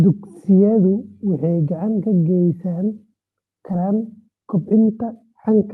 Dugsiyadu waxay gacan ka geysan karaan kobcinta hanka